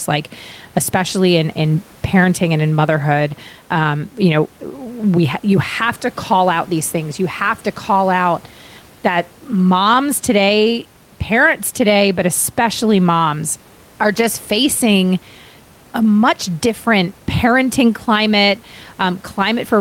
like especially in, in parenting and in motherhood, um, you know, we ha- you have to call out these things. You have to call out that moms today, parents today, but especially moms are just facing a much different parenting climate, um, climate for